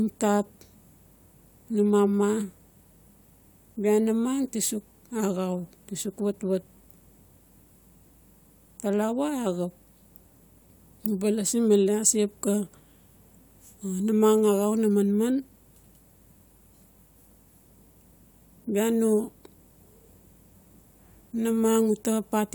tat num mama bia namang tusuk axau tisuk watwat. Talawa axap uba lasi male ase xapka namang axau na manman bia no namang uta xap